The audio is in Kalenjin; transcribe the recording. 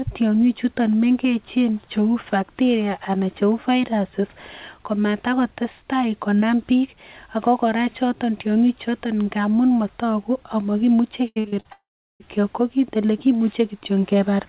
tiong'ik chuton mengechen cheu bacteria ana cheu virus komatakotestai konam biik ako kora choton tiong'ik choton amun motogu amokimuche keker kyok ko kit elekimuche kebarta